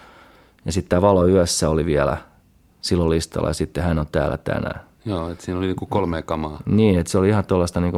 ja sitten tämä Valo yössä oli vielä silloin listalla ja sitten hän on täällä tänään. Joo, että siinä oli niinku kolme kamaa. Niin, että se oli ihan tuollaista, niinku